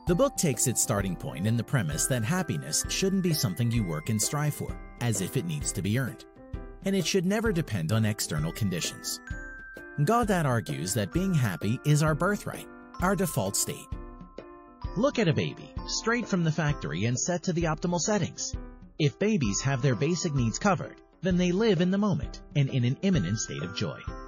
The book takes its starting point in the premise that happiness shouldn't be something you work and strive for, as if it needs to be earned. And it should never depend on external conditions. Gawdat argues that being happy is our birthright, our default state. Look at a baby, straight from the factory and set to the optimal settings. If babies have their basic needs covered, then they live in the moment and in an imminent state of joy.